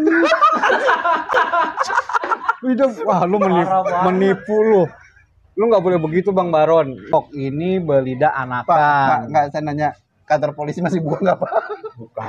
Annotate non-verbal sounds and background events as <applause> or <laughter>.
<laughs> Bida wah lu menipu, menipu lu. Lu nggak boleh begitu Bang Baron. Ini Bangkok, ini Belida anak-anak. Enggak saya nanya kantor polisi masih buka nggak Pak? Buka.